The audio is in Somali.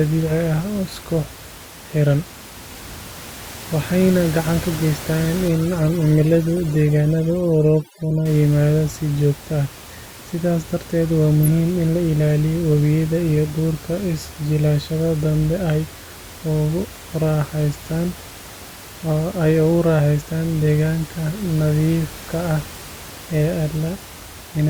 dabiici ah oo isku xidhan, waxayna gacan ka geystaan in cimiladu degganaato, roobkuna yimaado si joogto ah. Sidaas darteed, waa muhiim in la ilaaliyo webiyada iyo duurka si jiilasha dambe ay ugu raaxaystaan deegaanka nadiifka ah ee Alle ina